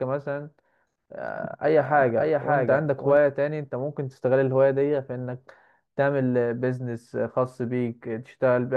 مثلا آه، اي حاجة وانت عندك هواية تاني انت ممكن تستغل الهواية دي في انك تعمل بيزنس خاص بيك تشتغل